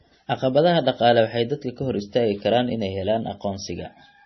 Caqabadaha dhaqaale waxay dadka ka hor istaagi karaan inay helaan aqoonsiga.